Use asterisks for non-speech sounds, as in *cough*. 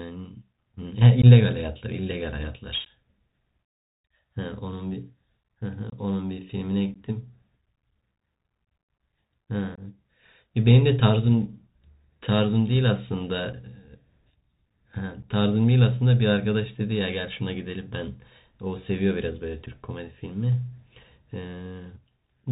he, illegal Hayatlar, illegal Hayatlar. He, onun bir *laughs* onun bir filmine gittim. He. E, Benim de tarzım tarzım değil aslında. He, tarzım değil aslında bir arkadaş dedi ya gel şuna gidelim ben. O seviyor biraz böyle Türk komedi filmi. Ee,